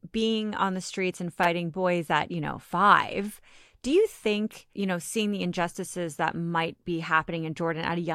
being on the streets and fighting boys at, you know, five. Do you think, you know, seeing the injustices that might be happening in Jordan at a young